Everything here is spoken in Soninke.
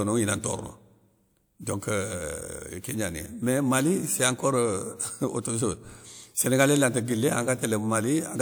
dono, ina ntorona donc euuhh kégnani. Mé mali, sé encore euuh otre soze, sénégalé lanta guili anga télé mali,